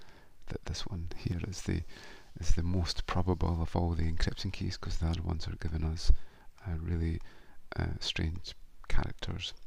that this one here is the is the most probable of all the encryption keys because the other ones are giving us uh, really uh, strange characters.